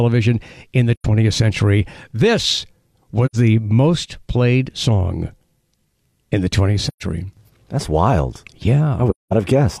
television in the 20th century. This was the most played song in the 20th century. That's wild. Yeah. I would have guessed.